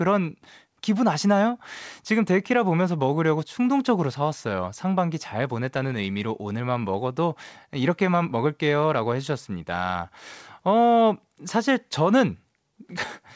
그런 기분 아시나요? 지금 데키라 보면서 먹으려고 충동적으로 사왔어요. 상반기 잘 보냈다는 의미로 오늘만 먹어도 이렇게만 먹을게요. 라고 해주셨습니다. 어, 사실 저는